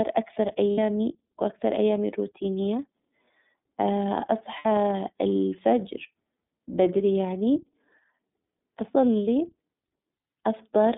اكثر ايامي واكثر ايامي الروتينية. اصحى الفجر بدري يعني اصلي افطر